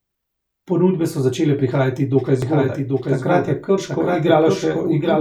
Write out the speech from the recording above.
Ponudbe so začele prihajati dokaj zgodaj, takrat je Krško igralo še v